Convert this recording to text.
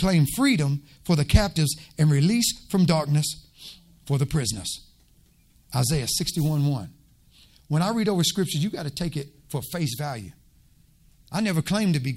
proclaim freedom for the captives and release from darkness for the prisoners. Isaiah 61 1. When I read over scriptures, you got to take it for face value. I never claimed to be